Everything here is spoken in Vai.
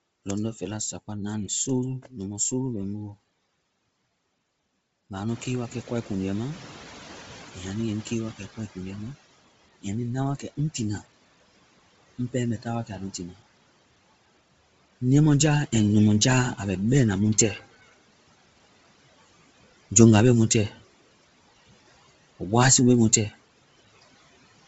Lɔŋdɔ, fɛla, sakpa, nanii, soolu. Nyɔmɔ soolu bɛ ŋ booɔ. mɛ anu ke wakɛ koai kundiɛ ma, and anu yɛ ŋ ke wakɛ koai kundiɛ ma. And anui na wa kɛ ŋ tiina. Ŋ pɛ mɛ ta wa kɛ anu tiina. Ndiamɔjaa and nyɔmɔjaa, a bɛ bɛna mu tɛ. Joŋga be mu tɛ. Wasuu be mu tɛ.